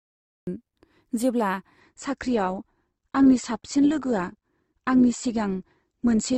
बायफ्लेदोंमोन, जेब्ला साख्रिआव आंनि साबसिन लोगोआ आंनि सिगां मोनसे